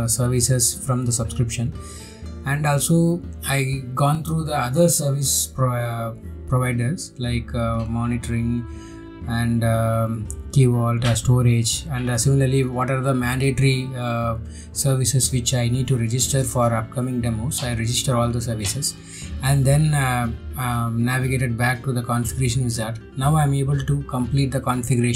services from the subscription and also I gone through the other service pro- uh, providers like uh, monitoring and um, key vault uh, storage and uh, similarly what are the mandatory uh, services which i need to register for upcoming demos i register all the services and then uh, um, navigated back to the configuration wizard now i'm able to complete the configuration